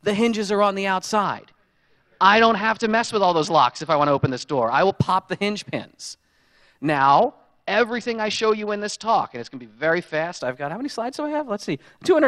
The hinges are on the outside. I don't have to mess with all those locks if I want to open this door. I will pop the hinge pins. Now, everything I show you in this talk, and it's going to be very fast. I've got, how many slides do I have? Let's see,